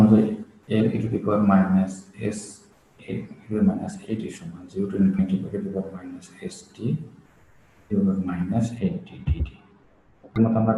আমাদের e to the power minus s e to the minus 80 সমান 0 to infinity e to the power minus s t e over minus 80 dt মতো আমরা